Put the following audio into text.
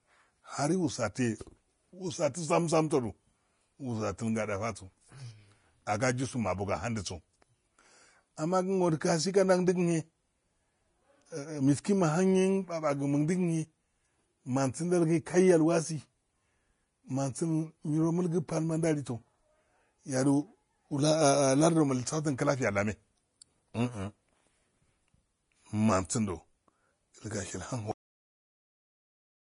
Hari usase usati sam sam sodu usatinga dafaso aga isoma aban aha diso amma kin ukasi ndudigihe miskin mahangyen papage ma kmundigihe mansindo ngi kaya ilwasi mansin nyiro mugi palma daliso yaro lard do mulsato klafiya lame masindo du igashe irham